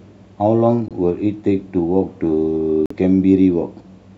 how long will it take to walk to Walk